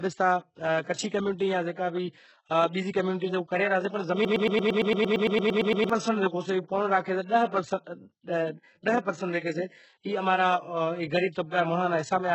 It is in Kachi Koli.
دعا مانگیں سیں کہ پرماتما جیکو بھی اے ای گلتی تھی اے ایئے ناں مافی ڈیوے انیں کے سٹھا گھرے اوتار ہالجے۔ اما ری کوشش ای لاگل پڑی اے کہ ام خاشو رواج کاڈھی ہالشو۔